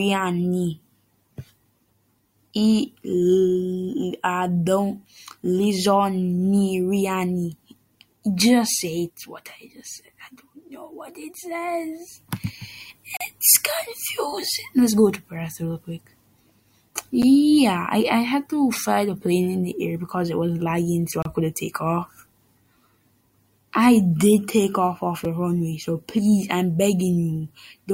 Lizoniriani. Just say it what I just said. I don't know what it says. It's confusing. Let's go to Paris real quick. Yeah, I, I had to fly the plane in the air because it was lagging so I couldn't take off. I did take off off the runway, so please, I'm begging you,